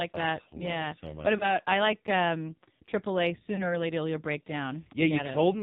like that. yeah. so much. What about I like um, AAA, sooner or later you'll break down. Yeah, you, told